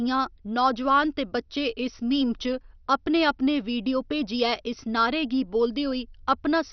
नौजोआन ते बच्चे इस म्हीम च अपने अपने वीडियो भेजियै इस नारे गी बोलदे होई अपना